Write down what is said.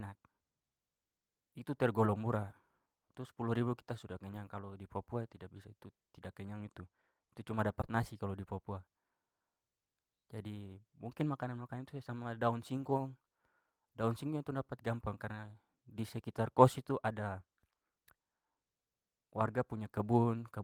enak. Itu tergolong murah. Itu sepuluh ribu kita sudah kenyang. Kalau di papua tidak bisa itu, tidak kenyang itu. Itu cuma dapat nasi kalau di papua. Jadi mungkin makanan-makanan itu juga sama daun singkong. Daun singkong yang tong dapat gampang karena di sekitar kost itu ada warga punya kebun-